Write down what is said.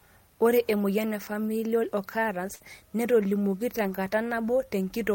ore emoyian e Familial occurrence netolimuoki tenkata nabo, tenkitok